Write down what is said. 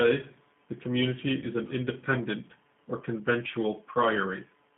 Today, the community is an Independent or Conventual Priory.